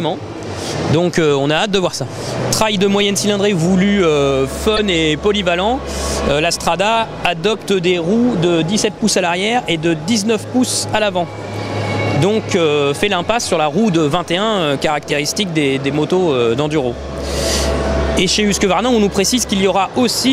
Donc on a hâte de voir ça. Trail de moyenne cylindrée voulu fun et polyvalent, la Strada adopte des roues de 17 pouces à l'arrière et de 19 pouces à l'avant donc euh, fait l'impasse sur la roue de 21 euh, caractéristique des, motos euh, d'enduro. Et chez Husqvarna, on nous précise qu'il y aura aussi